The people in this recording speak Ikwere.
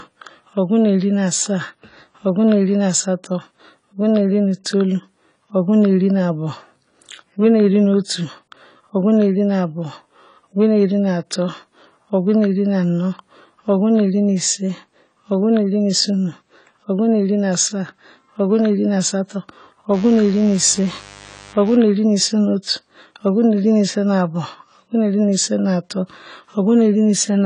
okgunoasawo okgunoesatol okgunutol okgunorina bo okgunurinuatol okgunurinuanu okgunurinu isin okgunurinu isonu otagunurinuasa okgunu rinu asatol okgunu rinoisin okgunurinuotol okgunuisinnu abo okgunuisin nu atol okgunuisin nu